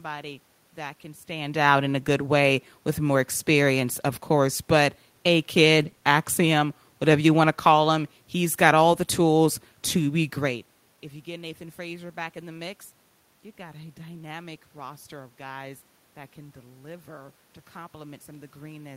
somebody that can stand out in a good way with more experience, of course. But A Kid, Axiom, whatever you want to call him, he's got all the tools to be great. If you get Nathan Frazer back in the mix, you got a dynamic roster of guys that can deliver to complement some of the greenness